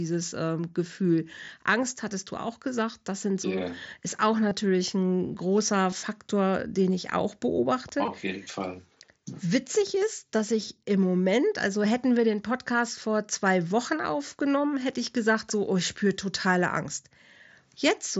dieses ähm, Gefühl. Angst hattest du auch gesagt, das sind so, yeah. ist auch natürlich ein großer Faktor, den ich auch beobachte. Auf jeden Fall. Witzig ist, dass ich im Moment, also hätten wir den Podcast vor zwei Wochen aufgenommen, hätte ich gesagt, so, oh, ich spüre totale Angst. Jetzt, so